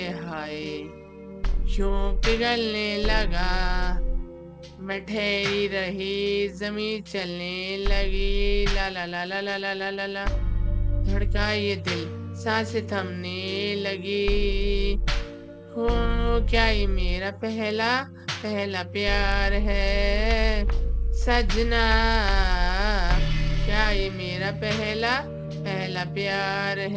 हाय क्यों पिघलने लगा मठेरी रही जमी चलने लगी ला ला ला ला ला ला ला ला धड़का ये दिल सांस थमने लगी हो क्या ये मेरा पहला पहला प्यार है सजना क्या ये मेरा पहला पहला प्यार